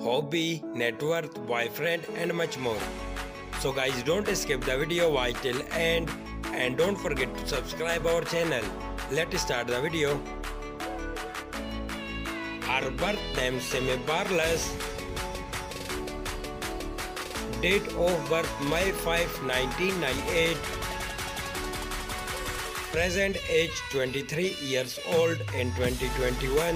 hobby, net worth, boyfriend and much more. So guys don't escape the video watch till end and don't forget to subscribe our channel. Let's start the video. Her birth name Simay Barlas. Date of birth May 5, 1998 present age 23 years old in 2021.